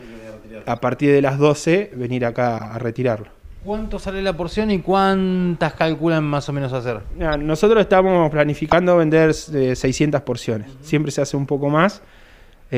a partir de las 12 venir acá a retirarlo. ¿Cuánto sale la porción y cuántas calculan más o menos hacer? nosotros estamos planificando vender 600 eh, porciones. Siempre se hace un poco más.